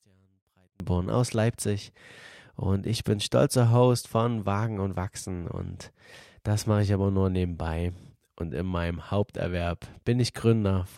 Bastian Breitenborn aus Leipzig und ich bin stolzer Host von Wagen und Wachsen und das mache ich aber nur nebenbei. Und in meinem Haupterwerb bin ich Gründer